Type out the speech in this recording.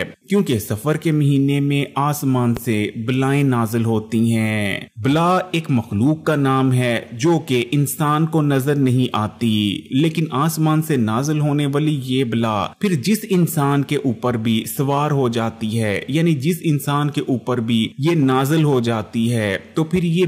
क्योंकि सफर के महीने में आसमान से बलाएं नाजल होती हैं बला एक मखलूक का नाम है जो कि इंसान को नजर नहीं आती लेकिन आसमान से नाजल होने वाली ये बला फिर जिस इंसान के ऊपर भी सवार हो जाती है यानी जिस इंसान के ऊपर भी ये नाजल हो जाती है तो फिर ये